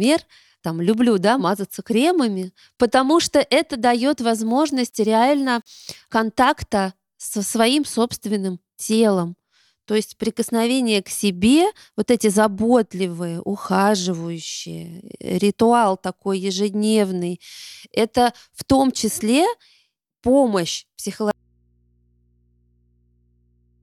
там люблю, да, мазаться кремами, потому что это дает возможность реально контакта со своим собственным телом. То есть прикосновение к себе, вот эти заботливые, ухаживающие, э, ритуал такой ежедневный, это в том числе помощь психологическая в